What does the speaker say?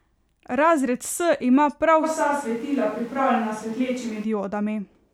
Razred S ima prav vsa svetila pripravljena s svetečimi diodami.